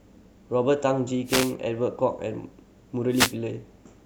Robert Tan Jee Keng Edwin Koek and Murali Pillai